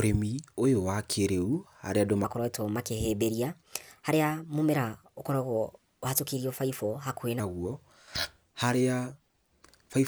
Ũrĩmi ũyũ wa kĩrĩu, harĩa andũ makoretwo makĩhĩmbĩria, harĩa mũmera ũkoragwo ũhatũkĩirio baibũ hakuhĩ naguo. Harĩa baibũ